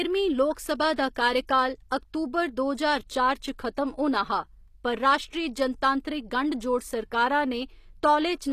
तेह्‌रमीं लोकसभा दा कार्यकाल अक्तूबर दो ज्हार चार च खत्म होना हा, पर राश्ट्री जनतांत्रिक गंढ जोड़ सरकारा ने तौले